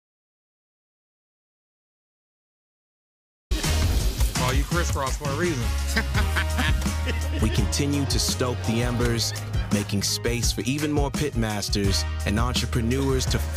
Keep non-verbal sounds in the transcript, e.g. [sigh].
Call [laughs] oh, you crisscross for a reason. [laughs] we continue to stoke the embers, making space for even more pitmasters and entrepreneurs to